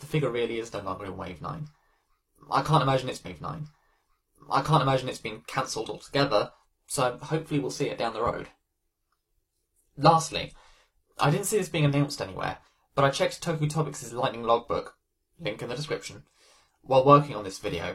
the figure really is no longer in Wave 9. I can't imagine it's been cancelled altogether, so hopefully we'll see it down the road. Lastly, I didn't see this being announced anywhere, but I checked Toku lightning logbook, link in the description, while working on this video,